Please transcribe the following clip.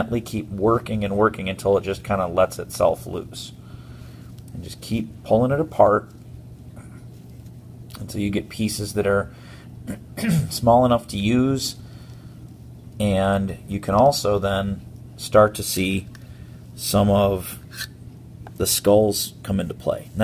gently keep working and working until it just kind of lets itself loose, and just keep pulling it apart until you get pieces that are small enough to use and you can also then start to see some of the skulls come into play.